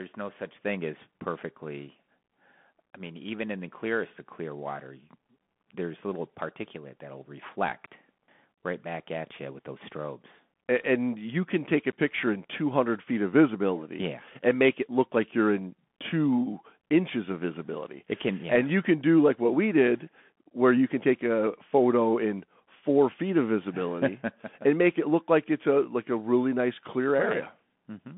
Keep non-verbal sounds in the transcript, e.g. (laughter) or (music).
there's no such thing as perfectly. I mean, even in the clearest of clear water, there's little particulate that'll reflect right back at you with those strobes. And, and you can take a picture in 200 feet of visibility, yeah. and make it look like you're in two inches of visibility. It can, yeah. and you can do like what we did, where you can take a photo in four feet of visibility (laughs) and make it look like it's a like a really nice clear area. Right. Mm-hmm.